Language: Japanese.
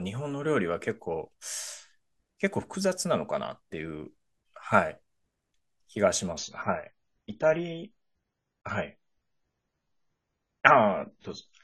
日本の料理は結構、結構複雑なのかなっていう、はい、気がします。はい。イタリア、はい。ああ、どうぞ。